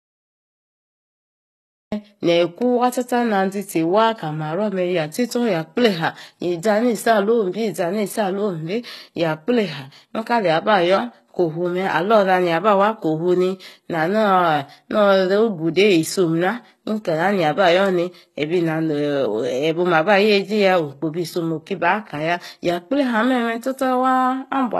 nei ku nanditsi kalimaror me, izana isalung be yaa kpleha nikaleyi abar yor kohu me, na hani o̱ra igude-ei somu kohu na. Kana̱ nei ba-ba yoni? Ei boma bayeje ya̱, okpo be som okiba̱ ka ya, Ya̱ kpleha meme tsa tsa wa̱ ambua